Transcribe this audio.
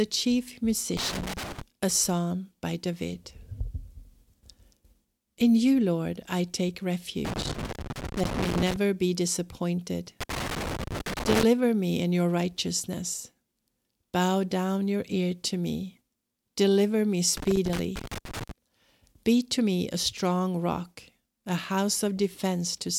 chief musician, a psalm by David. In you, Lord, I take refuge. Let me never be disappointed. Deliver me in your righteousness. Bow down your ear to me. Deliver me speedily. Be to me a strong rock, a house of defense to